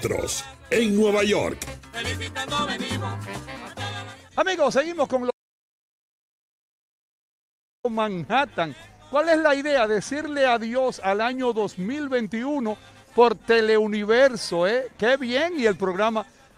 en Nueva York. Amigos, seguimos con los Manhattan. ¿Cuál es la idea? Decirle adiós al año 2021 por Teleuniverso, ¿eh? Qué bien y el programa